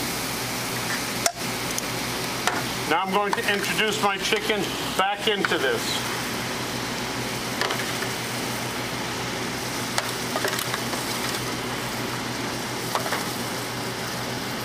Now I'm going to introduce my chicken back into this.